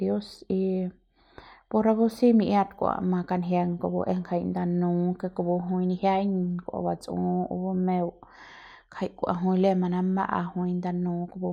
dios y pus rapu si mi'iat kua makanjiang kupu es ngjai ndanu ke kupu jui nijiaiñ kua batsu o bumeu jai kua jui lem manama'a jui ndanu kupu kua